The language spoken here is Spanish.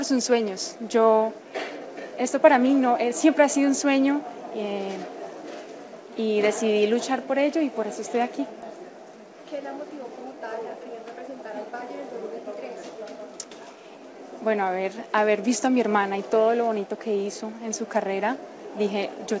sus sueños. Yo, esto para mí no, eh, siempre ha sido un sueño. Eh, y decidí luchar por ello y por eso estoy aquí. ¿Qué la motivó como tal a querer representar al Valle 2023? Bueno, haber, haber visto a mi hermana y todo lo bonito que hizo en su carrera, dije, yo